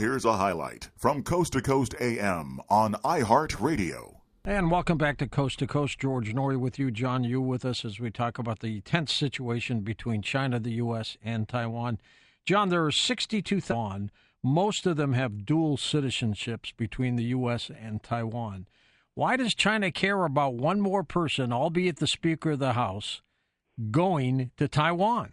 here's a highlight from Coast to Coast AM on iHeartRadio. And welcome back to Coast to Coast. George Noory with you, John Yoo with us as we talk about the tense situation between China, the U.S., and Taiwan. John, there are 62,000 Taiwan. Most of them have dual citizenships between the U.S. and Taiwan. Why does China care about one more person, albeit the Speaker of the House, going to Taiwan?